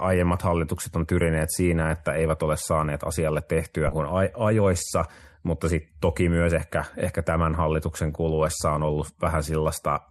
aiemmat hallitukset on tyrineet siinä, että eivät ole saaneet asialle tehtyä kuin ajoissa, mutta sitten toki myös ehkä, ehkä tämän hallituksen kuluessa on ollut vähän sellaista